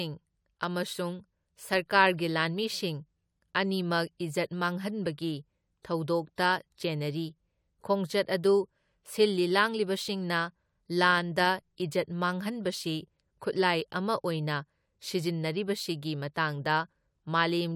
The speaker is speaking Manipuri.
ꯑꯃꯁꯨꯡ ꯁꯔꯀꯥꯔꯒꯤ ꯂꯥꯟꯃꯤꯁꯤꯡ ꯑꯅꯤꯃꯛ ꯢꯖꯠ ꯃꯥꯡꯍꯟꯕꯒꯤ ꯊꯧꯗꯣꯛꯇ ꯆꯦꯟꯅꯔꯤ, ꯈꯣꯡꯆꯠ ꯑꯗꯨ ꯁꯤꯜꯂꯤ ꯂꯥꯡꯂꯤꯕꯁꯤꯡꯅ ꯂꯥꯟꯗ ꯢꯖꯠ ꯃꯥꯡꯍꯟꯕꯁꯤ ꯈꯨꯠꯂꯥꯢ ꯑꯃ ꯑꯣꯏꯅ ꯁꯤꯖꯤꯟꯅꯔꯤꯕꯁꯤꯒꯤ ꯃꯇꯥꯡꯗ ꯃꯥꯂꯦꯝꯒꯤ